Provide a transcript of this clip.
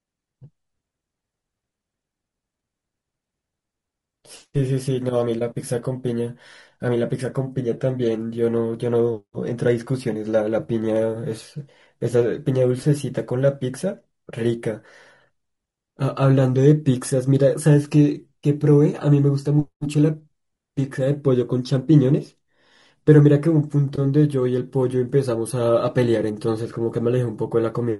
Sí, sí, sí, no, a mí la pizza con piña, a mí la pizza con piña también, yo no, yo no entro a discusiones, la, la piña es, esa piña dulcecita con la pizza, rica. Ah, hablando de pizzas, mira, ¿sabes qué, qué probé? A mí me gusta mu- mucho la pizza de pollo con champiñones, pero mira que hubo un punto donde yo y el pollo empezamos a, a pelear, entonces como que me alejé un poco de la comida